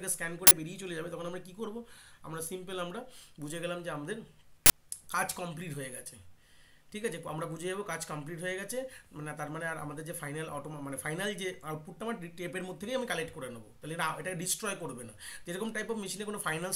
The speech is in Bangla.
স্ক্যান করে বেরিয়ে চলে যাবে তখন আমরা কী করবো আমরা সিম্পল আমরা বুঝে গেলাম যে আমাদের কাজ কমপ্লিট হয়ে গেছে ঠিক আছে আমরা বুঝে যাবো কাজ কমপ্লিট হয়ে গেছে মানে তার মানে আর আমাদের যে ফাইনাল অটো মানে ফাইনাল যে আউটপুটটা আমার টেপের মধ্যে থেকেই আমি কালেক্ট করে নেবো তাহলে এটা ডিস্ট্রয় করবে না যেরকম টাইপ অফ মেশিনে কোনো ফাইনাল